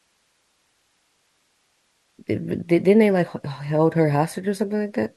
did, didn't they like h- held her hostage or something like that?